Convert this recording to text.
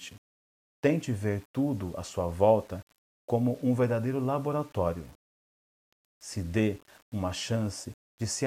Tente ver tudo à sua volta como um verdadeiro laboratório. Se dê uma chance de se